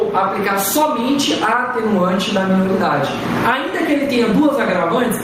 aplicar somente a atenuante da minoridade. Ainda que ele tenha duas agravantes,